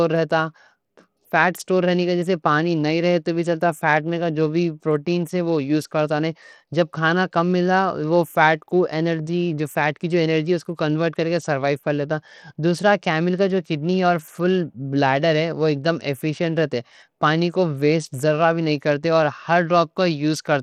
رہتا۔ فیٹ اسٹور رہنے کا، جیسے پانی نہیں رہے تو بھی چلتا۔ فیٹ میں کا جو بھی پروٹین سے وہ یوز کرتا نہیں۔ جب کھانا کم ملا، وہ فیٹ کو انرجی جو فیٹ کی جو انرجی ہے اس کو کنورٹ کر کے سروائیو کر لیتا ہے۔ دوسرا کیمل کا جو کڈنی اور فل بلاڈر ہے، وہ اکدم ایفیشنٹ رہتے، پانی کو ویسٹ ذرہ بھی نہیں کرتے اور ہر ڈراپ کو یوز کرتے۔